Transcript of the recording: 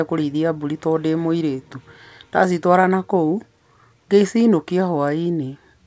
kũrĩithia mbũri tondũ ndĩ mũirĩtu ndacitwara nakũu, ngĩcinũkia hwainĩ,